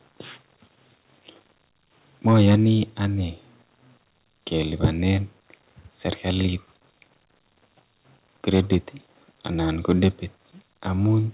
Mayani anee kelibanen serkalit credit ih anan ko debit amuun